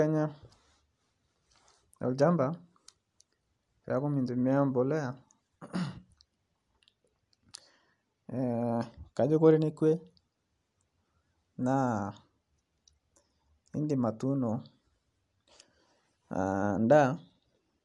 ilchamba peaku mintumiya impolea, kajo kore nekwe naa indim atuuno indaa,